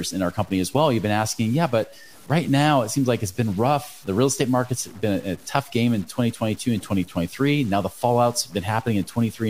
in our company as well, you've been asking, yeah, but right now it seems like it's been rough. The real estate market's been a, a tough game in 2022 and 2023. Now the fallouts been happening in 23